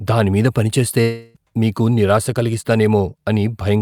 దాని మీద పని చేస్తే, మీకు నిరాశ కలిగిస్తానేమో అని భయంగా